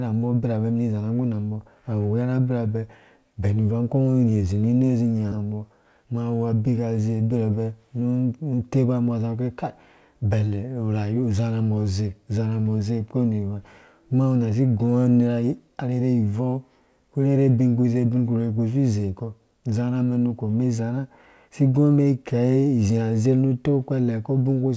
rhambɔ birabɛ umum ki ni izarha birabe bɛn ivang iko ungo uz iminɛ zi unya umbɔ kuma awu bika ze, birabe nu nu utebe mbɔ sa agɛ kai abele uwaye uzarha mbɔ uze uze rhambo uze kowende ivang kuma ungo nasi iyuɔ unera arherhi iveu ko arherhe ubin kusei ubin kurki kusi izekɔ uza rhamen mukɔ umɛn izarha si iguɔ umɛn ikɛyi, izi azerh nu uteu kwele ko ubin kuse,